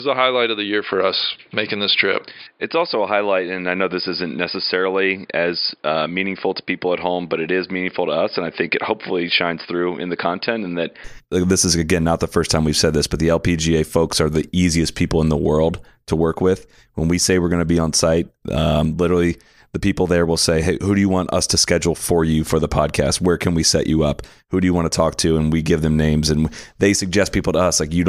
the highlight of the year for us making this trip. It's also a highlight, and I know this isn't necessarily as uh, meaningful to people at home, but it is meaningful to us, and I think it hopefully shines through in the content. And that this is again not the first time we've said this, but the LPGA folks are the easiest people in the world to work with. When we say we're going to be on site, um, literally the people there will say, Hey, who do you want us to schedule for you for the podcast? Where can we set you up? Who do you want to talk to? And we give them names and they suggest people to us, like, you